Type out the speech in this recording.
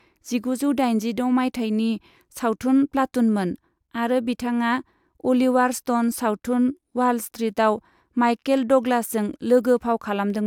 जिगुजौ दाइनजिद' मायथाइनि सावथुन प्लाटूनमोन, आरो बिथाङा अलिवार स्टन सावथुन वाल स्ट्रीटआव माइकेल डगलासजों लोगो फाव खालामदोंमोन।